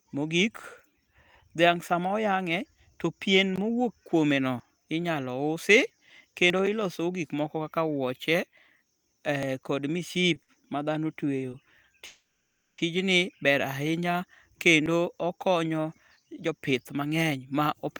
Mogiok, dhiang' sama oyang'e to pien mowuok kuomeno inyalo usi kendo iloso go gikmoko kaka wuoche kod miship ma dhano tweyo. Tijni ber ahinya kendo okonyo jopith mang'eny ma